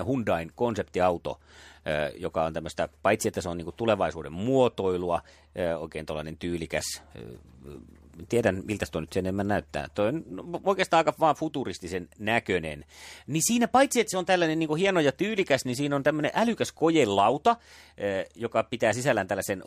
Hyundain konseptiauto, joka on tämmöistä, paitsi että se on niin tulevaisuuden muotoilua, oikein tuollainen tyylikäs tiedän miltä se nyt sen enemmän näyttää. Tuo on no, oikeastaan aika vaan futuristisen näköinen. Niin siinä paitsi, että se on tällainen niin kuin hieno ja tyylikäs, niin siinä on tämmöinen älykäs kojelauta, eh, joka pitää sisällään tällaisen